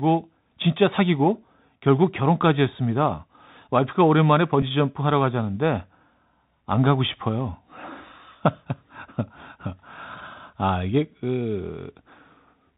뛰고 진짜 사귀고 결국 결혼까지 했습니다. 와이프가 오랜만에 번지점프 하러 가자는데 안 가고 싶어요. 아, 이게